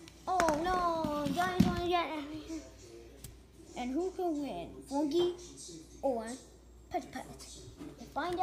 Oh no, Johnny's gonna get And who can win, Forky or Patty Pat? We'll find